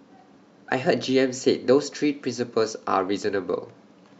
I heard G M said those three principles are reasonable